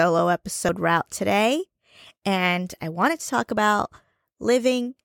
episode route today. And I wanted to talk about living